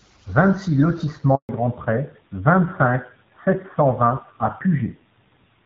vingt-six lotissement Grands Prés, vingt-cinq, sept cent vingt à Pugey